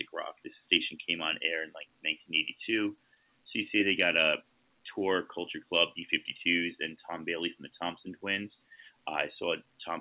rock. This station came on air in like 1982. So you see they got a tour Culture Club B52s and Tom Bailey from the Thompson Twins. I saw Thompson